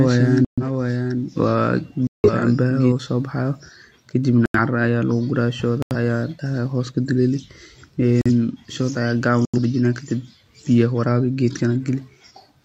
meshan waxa weyan wa cambaha oo sobaxayo kadibna cara aya luguguraya shodaha aya hoos kadulelini een shod aya gadal logadejini kadib biya warawi gedkana gali.